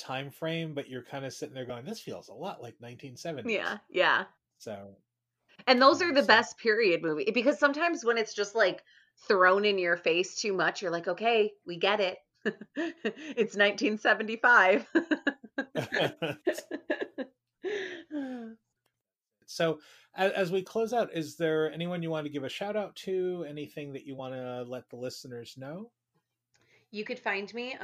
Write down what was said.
time frame, but you're kind of sitting there going, "This feels a lot like 1970." Yeah, yeah. So, and those are the so. best period movie because sometimes when it's just like thrown in your face too much, you're like, "Okay, we get it. it's 1975." so as, we close out is there anyone you want to give a shout out to anything that you want to let the listeners know you could find me